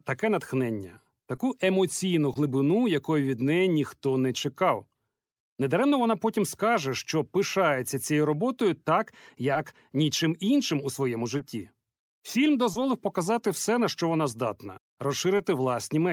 таке натхнення, таку емоційну глибину, якої від неї ніхто не чекав. Недаремно вона потім скаже, що пишається цією роботою так, як нічим іншим у своєму житті. Фільм дозволив показати все, на що вона здатна, розширити власні